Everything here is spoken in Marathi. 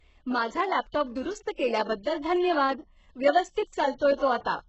माझा लॅपटॉप दुरुस्त केल्याबद्दल धन्यवाद. व्यवस्थित चालतोय तो आता.